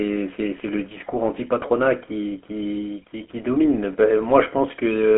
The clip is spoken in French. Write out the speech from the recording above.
c'est c'est- c'est le discours anti-patronat qui, qui, qui, qui domine. Ben, Moi, je pense que euh,